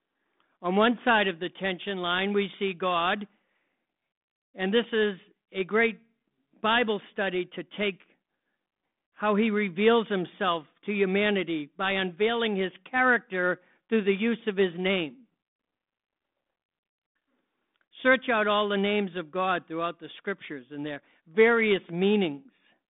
On one side of the tension line, we see God, and this is a great Bible study to take how he reveals himself to humanity by unveiling his character through the use of his name. Search out all the names of God throughout the scriptures and their various meanings